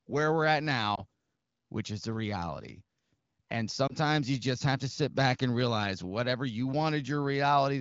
where we're at now, which is the reality. And sometimes you just have to sit back and realize whatever you wanted your reality